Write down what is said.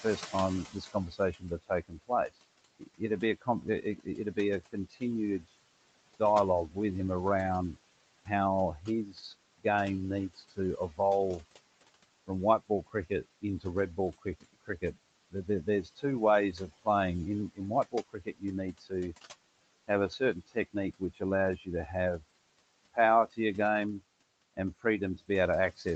first time this conversation would have taken place. It'd be a, it'd be a continued dialogue with him around how his game needs to evolve from white ball cricket into red ball cricket, cricket there's two ways of playing. In, in white ball cricket, you need to have a certain technique which allows you to have power to your game and freedom to be able to access